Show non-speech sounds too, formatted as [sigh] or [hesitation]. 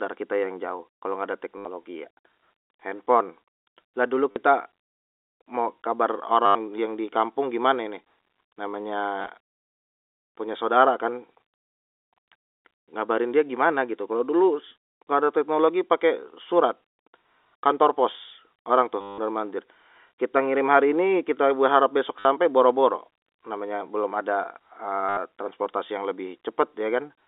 saudara kita yang jauh, kalau nggak ada teknologi ye handphone dan dulu kita mau kabar orang yang di kampung gimane ni namanya punya saudara kan, ngabarin dia gimana gitu kalau terus kalau ada teknologi pakai surat kantor pos orang tuh mondar mandir kita ngirim hari ini kita berharap besok sampai boro-boro namanya belum ada [hesitation] transportasi yang lebih cepat ya kan.